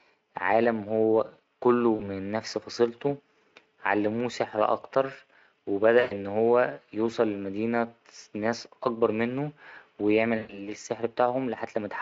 عالم هو كله من نفس فصيلته علموه سحر أكتر و بدأ إن هو يوصل المدينة ناس أكبر منه ويعمل السحر بتاعهم لحد ما